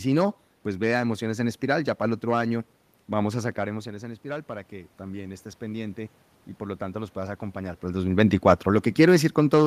si no, pues vea Emociones en Espiral. Ya para el otro año vamos a sacar Emociones en Espiral para que también estés pendiente y por lo tanto los puedas acompañar para el 2024. Lo que quiero decir con todo